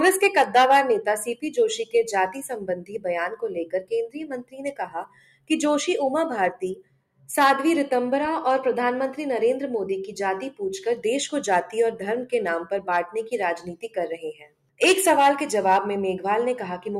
के कद्दावार नेता सीपी जोशी के जाति संबंधी बयान को लेकर केंद्रीय मंत्री ने कहा कि जोशी उमा भारती साध्वी रितंबरा और प्रधानमंत्री नरेंद्र मोदी की जाति पूछकर देश को जाति और धर्म के नाम पर बांटने की राजनीति कर रहे हैं एक सवाल के जवाब में मेघवाल ने कहा कि